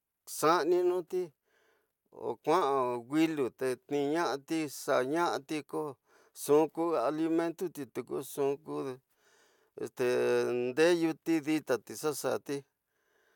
xaaninuti o kua gullo te tminasti ko nxu tu alimentuti, tuku nxu ku ndeyuti, ditati xa xa'ati